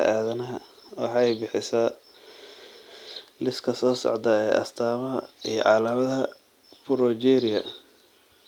Aadanaha waxay bixisaa liiska soo socda ee astaamaha iyo calaamadaha Progeria.